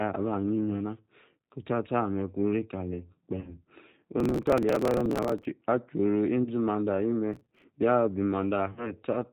yinyana. Osasa ame̱ kure kalem gbem Nika le̱ye̱ abayo ne̱yi aba chu izemande ahi me̱ yabi mande aba srie